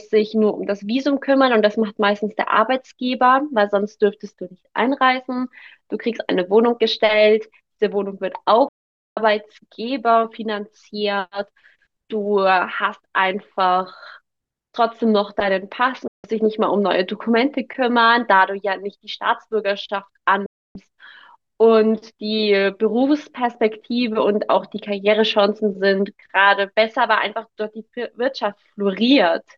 sich nur um das Visum kümmern und das macht meistens der Arbeitgeber, weil sonst dürftest du nicht einreisen. Du kriegst eine Wohnung gestellt. Diese Wohnung wird auch Arbeitgeber finanziert. Du hast einfach trotzdem noch deinen Pass und musst dich nicht mal um neue Dokumente kümmern, da du ja nicht die Staatsbürgerschaft annimmst. Und die Berufsperspektive und auch die Karrierechancen sind gerade besser, weil einfach dort die Wirtschaft floriert.